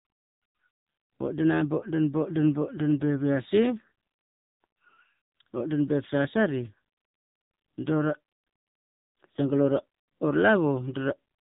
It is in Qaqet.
butdoin a butdan butdan utdan dep sasari sagal ura lavu